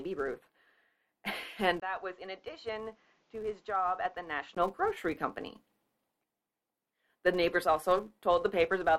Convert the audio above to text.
Ruth, and that was in addition to his job at the National Grocery Company. The neighbors also told the papers about